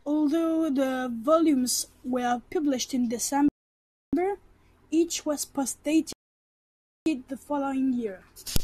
Although the volumes were published in December, each was postdated the following year.